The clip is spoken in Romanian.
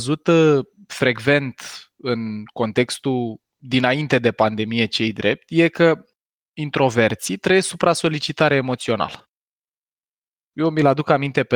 văzut uh, frecvent în contextul dinainte de pandemie cei drept e că introverții trăiesc supra-solicitare emoțională. Eu mi-l aduc aminte pe